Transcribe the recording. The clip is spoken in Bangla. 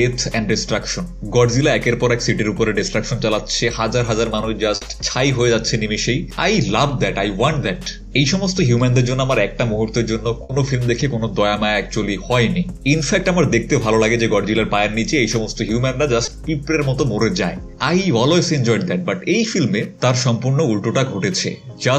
ডেথ অ্যান্ড ডিস্ট্রাকশন গডজিলা একের পর এক সিটির উপরে ডিস্ট্রাকশন চালাচ্ছে হাজার হাজার মানুষ জাস্ট ছাই হয়ে যাচ্ছে নিমেষেই I love that I want that এই সমস্ত হিউম্যানদের জন্য আমার একটা মুহূর্তের জন্য কোনো ফিল্ম দেখে কোনো দয়া মায়া অ্যাকচুয়ালি হয়নি ইনফ্যাক্ট আমার দেখতে ভালো লাগে যে গডজিলার পায়ের নিচে এই সমস্ত হিউম্যানরা জাস্ট পিঁপড়ের মতো মরে যায় I always enjoyed that but এই ফিল্মে তার সম্পূর্ণ উল্টোটা ঘটেছে জাস্ট